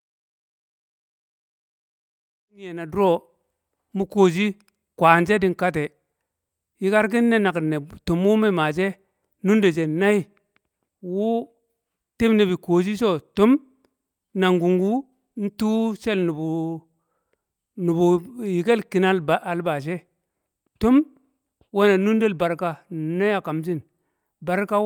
to mum miye a kam ne̱ she̱ll bo̱ro̱, mu nyiye na duro̱ mu̱ kuwo shi kwaan she̱ din kati e yikar ki ne naki̱n ne̱ tum wu mi maa she nunde she nai wu tu̱b ni̱bi̱ kuwo̱ shi so, tum nan ku̱nku̱ ntu nshe̱ l nubu nu̱bu̱ yi kel kinan ba Albashi tum nwe̱ na nu̱nde̱l barka nai a kam shi̱n barka